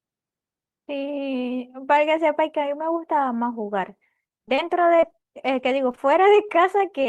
Sí, para que sepáis que a mí me gustaba más jugar dentro de, eh, que digo, fuera de casa que